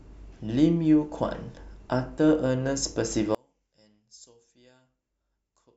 Lim Yew Kuan Arthur Ernest Percival and Sophia Cooke